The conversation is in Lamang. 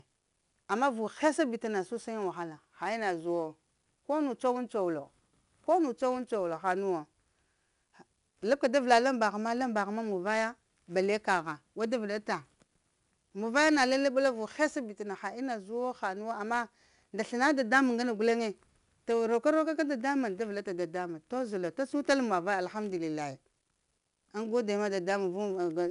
amma vuk hesa bit na susayiŋ wahala ha ina zə wo, ko nu cowəŋ cowlo, ko nu cuwuŋ-cowal ha nu wo, labka da vəla lambagh ma lambagh ma muŋ vaya balle kagha, we da vəla ɗata mun vaye na laleɓeh vuk hesa bit na ha ma zə wo ha nu wo amma nda sləna dadamuŋ ŋgana galeŋe. To roku rəka ka dadamaŋ da vəla ɗata dadamuŋ toz lo ta tsutal na mu va vaya, alhamdulillahi. aŋ gode ma dadamuŋ runrəla